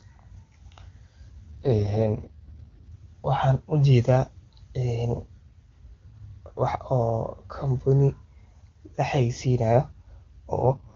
Een waxan ujedha een wax oo kambuuni laxayeysinayo oo